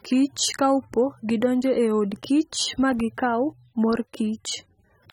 kich kaopo gidonjo e od kich magichao mor kich